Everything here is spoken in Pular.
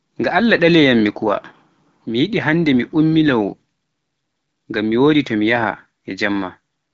Ga Allah ɗaleyan mi kuuwa, mi yiɗi hannde mi ummilawoo, ngam mi wodi so mi yahaata jemma.